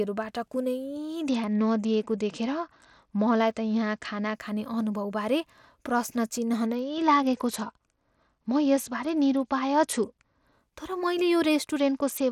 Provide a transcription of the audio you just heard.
कुनै ध्यान नदिइएको देखेर मलाई त यहाँ खाना खाने अनुभवबारे प्रश्न चिह्न नै लागेको छ, म यसबारे निरुपाय छु तर मैले यो रेस्टुरेन्टको